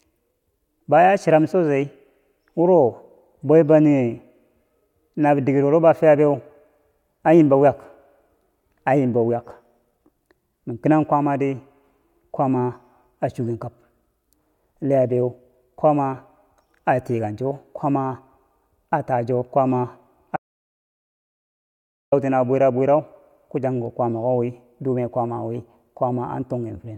bo a chiram sosai wuro bwe bangjinghe na dike wuro ba fiya beu anyimbo wiyak a yimbo wiyak ma kinang kwaama ti kwaama achuken kab liya beu kwaama atikangcho, kwaama a ta cho kwaama ayuti nawo bwira bwirau kwachangko kwaamako wii duume kwaama wii, kwaama an tungke firen.